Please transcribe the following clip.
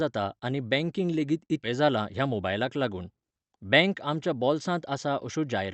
जाता आनी बॅंकींग लेगीत इतलें जालां ह्या मोबायलाक लागून. बॅंक आमच्या बोल्सांत आसा अश्यो जायराती